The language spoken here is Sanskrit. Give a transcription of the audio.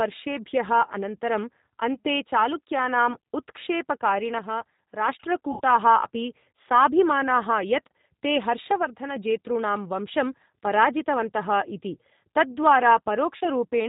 कतिपयवर्षेभ्यः अनन्तरं, अन्ते चालुक्यानाम् उत्क्षेपकारिणः राष्ट्रकूटाः अपि साभिमानाः यत् ते हर्षवर्धनजेतॄणां वंशं पराजितवन्तः इति, तद्द्वारा परोक्षरूपेण